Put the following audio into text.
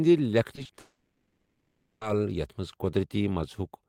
لیکھنٕچہِ مِثال یتَھ منز قوٚدرتی مزاحُک